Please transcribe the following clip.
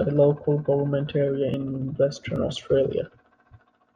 a local government area in Western Australia.